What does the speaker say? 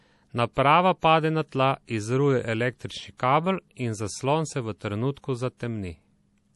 Naprava pade na tla, izruje električni kabel in zaslon se v trenutku zatemni.